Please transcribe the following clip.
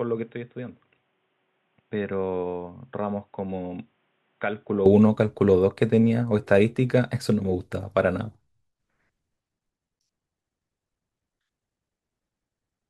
lo que estoy estudiando. Pero ramos como cálculo uno, cálculo 2 que tenía, o estadística, eso no me gustaba para nada.